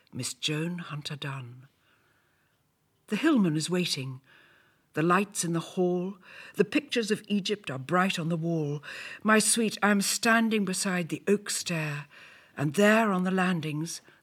Miss Joan Hunter Dunn. The hillman is waiting. The lights in the hall, the pictures of Egypt are bright on the wall. My sweet, I am standing beside the oak stair, and there on the landings,